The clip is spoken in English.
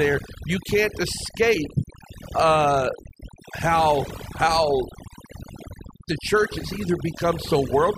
there, you can't escape uh, how how the church has either become so worldly,